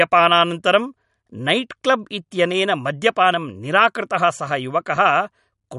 nightclub इत्यनेन मद्यपानं निराकृतः सः युवकः